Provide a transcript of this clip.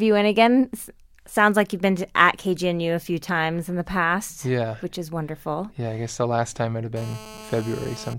you in again. S- sounds like you've been to, at KGNU a few times in the past. Yeah. Which is wonderful. Yeah, I guess the last time it would have been February